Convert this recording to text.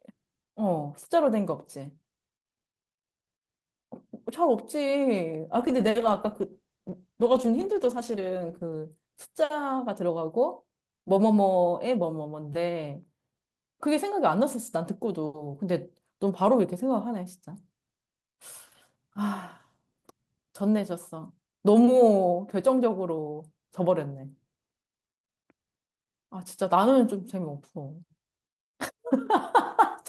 어, 숫자로 된 거 없지? 어, 잘 없지. 아, 근데 내가 아까 그, 너가 준 힌트도 사실은 그 숫자가 들어가고, 뭐뭐뭐에 뭐뭐뭔데, 그게 생각이 안 났었어, 난 듣고도. 근데 넌 바로 이렇게 생각하네, 진짜. 아, 전내셨어. 너무 결정적으로 져버렸네. 아, 진짜 나는 좀 재미없어.